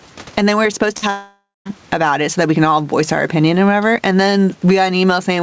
and then we were supposed to have about it so that we can all voice our opinion and whatever. And then we got an email saying